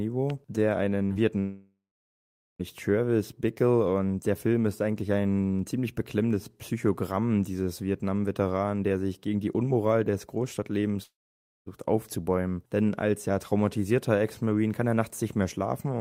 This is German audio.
Niro, der einen nämlich Travis Bickle und der Film ist eigentlich ein ziemlich beklemmendes Psychogramm dieses Vietnam-Veteranen, der sich gegen die Unmoral des Großstadtlebens versucht aufzubäumen. Denn als ja traumatisierter Ex-Marine kann er nachts nicht mehr schlafen